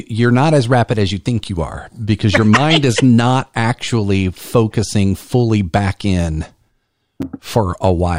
the, you're not as rapid as you think you are because your right. mind is not actually focusing fully back in for a while.